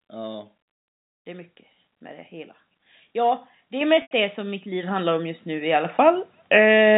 Ja. Det är mycket med det hela. Ja, det är mest det som mitt liv handlar om just nu i alla fall. Eh,